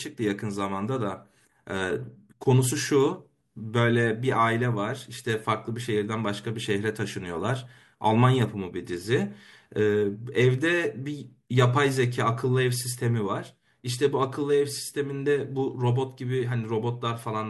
çıktı yakın zamanda da. Ee, konusu şu. Böyle bir aile var. İşte farklı bir şehirden başka bir şehre taşınıyorlar. Alman yapımı bir dizi. Ee, evde bir yapay zeka akıllı ev sistemi var. İşte bu akıllı ev sisteminde bu robot gibi hani robotlar falan